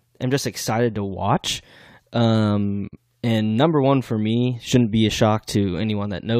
am just excited to watch. Um, and number one for me shouldn't be a shock to anyone that knows